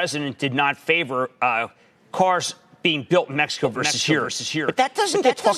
president did not favor uh, cars being built in Mexico versus here, but that doesn't get talked